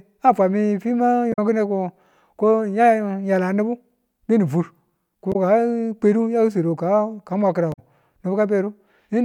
ba fwami fi mang yon ki̱ne ko ng yang yala ni̱bu bemi fur ko ka kwedu ka swedu ka mwa ki̱rangu yinu ni̱bu ka bedu